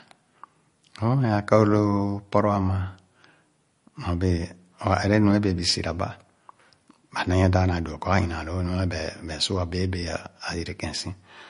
Lo néé a'kɔ lóó pɔrɔ amà nyorbe͂e͂ lõ ã ere nu é be͂e͂ bui sira bã, ã nee dãp na dõõ kɔ ã ina'alõõ nu ẽ ba'e, ba su'abe͂e͂ be͂e͂ ã, e͂e͂'yere ke͂n si.